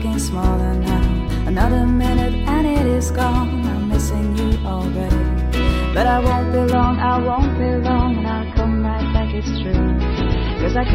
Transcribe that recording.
looking smaller now. Another minute and it is gone. I'm missing you already. But I won't be long, I won't be long, and I'll come right back, it's true. Cause I